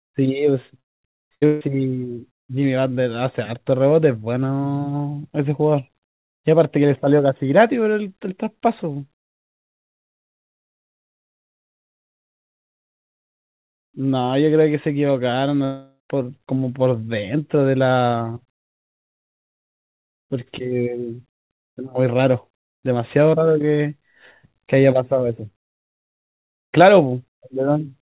Sí, pues, sí, pues, sí. Jimmy Vander hace hartos rebotes, bueno, ese jugador. Y aparte que le salió casi gratis por el, el traspaso. No, yo creo que se equivocaron por como por dentro de la. Porque Muy raro. Demasiado raro que, que haya pasado eso. Claro, po. León.